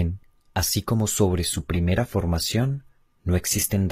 así como sobre su primera formación no existen